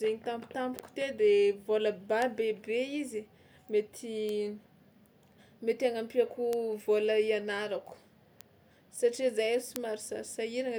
zay tampotampoka teo de vôla ba- bebe izy mety mety anampiàko vôla ianarako satria zahay somary sarisahiragna